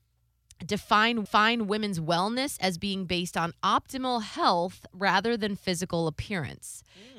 define women's wellness as being based on optimal health rather than physical appearance.